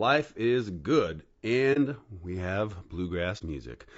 life is good, and we have bluegrass music.